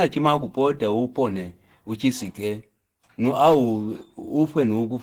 chima kupota upone uchisike au ufwe nakufwa